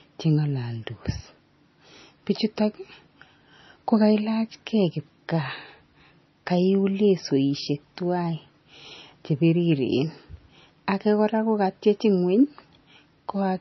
cheng'alaldos. Bichutok kokailachkei kipkaa kaiul lesoishek tuwai chepiriren. Ake kora kokatchech ing'uny ko ake